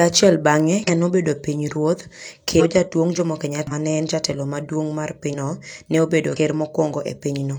achiel bang'e, nobedo pinyruoth, Jaduong Jomo Kenyatta ma ne en jatelo maduong ' mar pinyno, ne obedo ker mokwongo e pinyno.